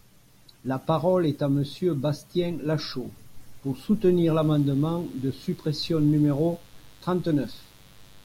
La parole est à Monsieur Bastien Lachaud, pour soutenir l’amendement de suppression numéro trente-neuf.